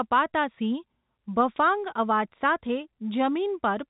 કપાતાં સિંહ ભફાંગ અવાજ સાથે જમીન પર